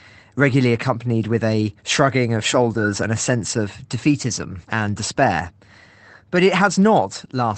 regularly accompanied with a shrugging of shoulders and a sense of defeatism and despair. But it has not